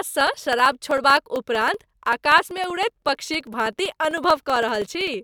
माससँ शराब छोड़बाक उपरान्त आकाशमे उड़ैत पक्षीक भाँति अनुभव कऽ रहल छी।